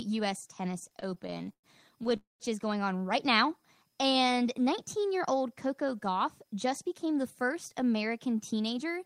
U.S. Tennis Open, which is going on right now. And 19 year old Coco Gauff just became the first American teenager